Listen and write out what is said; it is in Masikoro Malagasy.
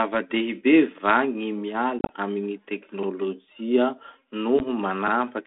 Zava-dehibe va ny miala amin'ny teknolojia noho manapaky